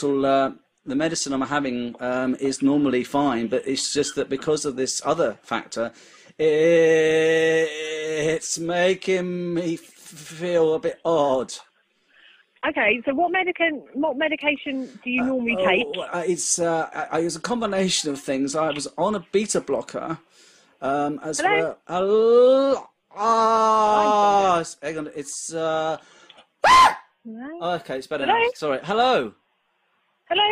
actual. Uh, the medicine I'm having um, is normally fine, but it's just that because of this other factor, it's making me feel a bit odd. Okay, so what medication? What medication do you uh, normally oh, uh, take? it's uh, I, I use a combination of things. I was on a beta blocker, um, as Hello? well. Oh, ah, it's, hang on. It's. Uh... Oh, okay, it's better Hello? now. Sorry. Hello. Hello.